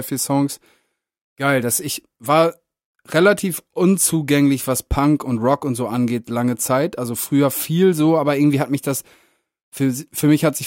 vier Songs. Geil, dass ich war relativ unzugänglich, was Punk und Rock und so angeht, lange Zeit. Also früher viel so, aber irgendwie hat mich das, für, für mich hat sich